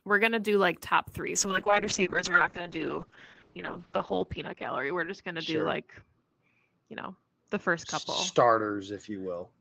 We're gonna do like top three. So like wide receivers, we're not gonna do, you know, the whole peanut gallery. We're just gonna sure. do like, you know, the first couple starters, if you will.